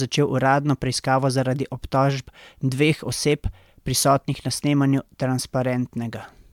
začel uradno preiskavo zaradi obtožb dveh oseb, prisotnih na snemanju Transparentnega.